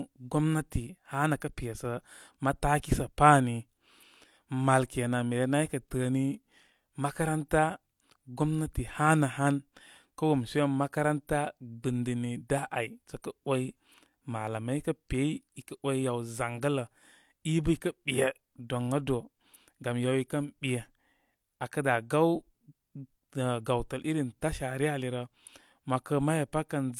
gomnati hanə kə pesə mataki sə pa ani. Mal kenan mi re nay kə tə'ə' ni makaranta. Gomnati hanə hankə' wemshe won makaranta gbiplusn, ami da ay sə kə' 'wy malamai kə pey i kə 'way yaw zangətə i bə i kə ɓe doya do. Gam yaw i kən ɓe akə da' gaw abarh gawtəl irin tasha' nyə ali rə. Mə 'wakə may wanya pat kən